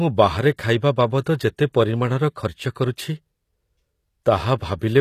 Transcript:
ମୁଁ ବାହାରେ ଖାଇବା ବାବଦ ଯେତେ ପରିମାଣର ଖର୍ଚ୍ଚ କରୁଛି, ତାହା ଭାବିଲେ